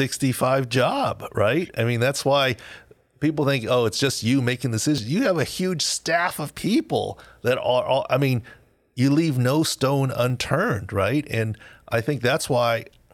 365 job, right? I mean, that's why people think, oh, it's just you making decisions. You have a huge staff of people that are. All, I mean, you leave no stone unturned, right? And I think that's why.